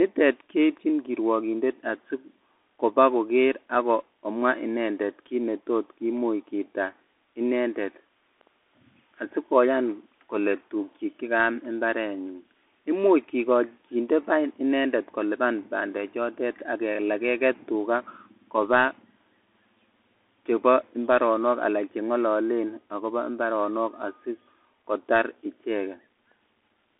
nitet keibchin kirwokindet asikobo koker ak ko mwaa inendet kiit netot kimuch keita inendet asikoyan kolee tukyik chekaam mbarenyun, imuch kinde bain inendet koliban bandechotet alaa keket tukaa kobaa chebo imbaronok alaa cheng'ololen ak kobo imbaronok asikotar icheket.